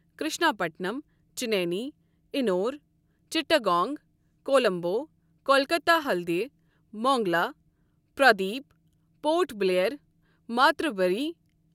Krishna پٹنَم، Chennai, Ennore, Chittagong, Colombo, Kolkata Haldia, Mongla, Paradip, Port Blair, ماتربٔری،